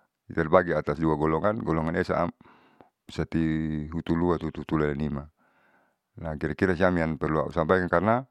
terbaik di atas dua golongan, golongan esa am serihutlua hutulua tu tuelenima nah kira kira siam yang perlu au sampaikan karna